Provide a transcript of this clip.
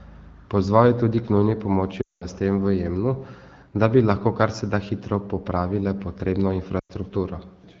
Pozval je tudi k nujni pomoči oblastem v Jemnu, da bi lahko kar se da hitro popravile potrebno infrastrukturo.